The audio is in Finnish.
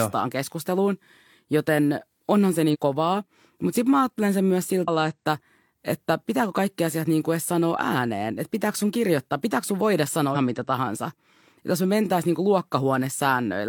Joo. keskusteluun. Joten onhan se niin kovaa. Mutta sitten mä ajattelen sen myös sillä tavalla, että, että pitääkö kaikki asiat niin kuin edes sanoa ääneen. Että pitääkö sun kirjoittaa, pitääkö sun voida sanoa ihan mitä tahansa. Et jos me mentäisiin niin kuin luokkahuonesäännöillä,